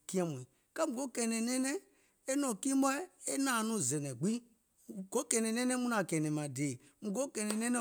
kiɛ̀ŋ mùìŋ, mùŋ go kɛ̀ɛ̀nɛ̀ŋ nɛɛnɛŋ, e nɔ̀ŋ kii mɔ̀ɛ̀ e naȧŋ nɔŋ zɛ̀nɛ̀ŋ gbiŋ, mùŋ go kɛ̀ɛ̀nɛ̀ŋ nɛɛnɛŋ muŋ naȧŋ kɛ̀ɛ̀nɛ̀ŋ mȧŋ dèè, mùŋ go kɛ̀ɛ̀nɛ̀ŋ nɛɛnɛŋ